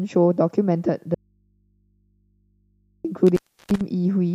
show documented the including Yi Hui